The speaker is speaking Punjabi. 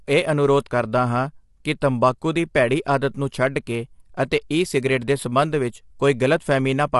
ਇਹ ਅਨੁਰੋਧ ਕਰਦਾ ਹਾਂ ਕਿ ਤੰਬਾਕੂ ਦੀ ਭੈੜੀ ਆਦਤ ਨੂੰ ਛੱਡ ਕੇ ਅਤੇ ਈ ਸਿਗਰੇਟ ਦੇ ਸਬੰਧ ਵਿੱਚ ਕੋਈ ਗਲਤਫਹਿਮੀ ਨਾ